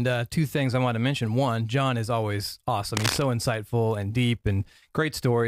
uh, two things I want to mention. One, John is always awesome. He's so insightful and deep and great stories